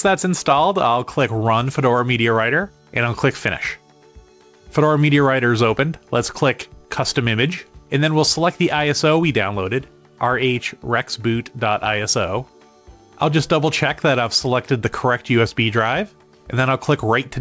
that's installed, I'll click Run Fedora Media Writer and I'll click Finish. Fedora Media Writer is opened. Let's click Custom Image, and then we'll select the ISO we downloaded, rhrexboot.iso. I'll just double check that I've selected the correct USB drive, and then I'll click Write to